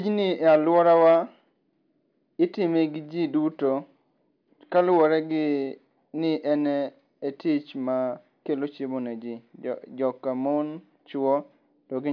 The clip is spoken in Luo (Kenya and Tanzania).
Tijni e aluorawa itime gi ji duto kaluwore gi ni en e tich makelo chiemo ne ji joka mon, chwo to gi